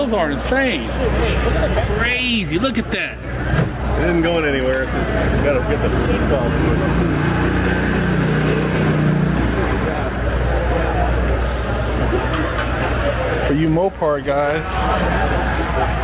are insane. Crazy, look at that. It isn't going anywhere. You gotta get the for you Mopar guys.